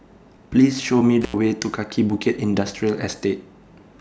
Please Show Me The Way to Kaki Bukit Industrial Estate